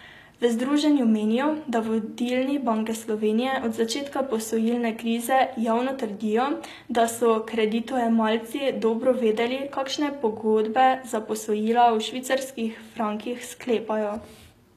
V združenju menijo, da vodilni Banke Slovenije od začetka posojilne krize javno trdijo, da so kreditojemalci dobro vedeli, kakšne pogodbe za posojila v švicarskih frankih sklepajo.